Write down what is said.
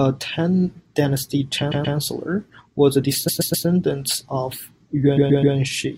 a Tang dynasty chancellor, was a descendant of Yuan Xi.